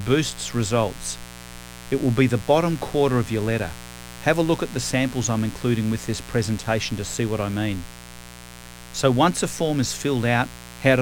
boosts results. It will be the bottom quarter of your letter. Have a look at the samples I'm including with this presentation to see what I mean. So, once a form is filled out, how do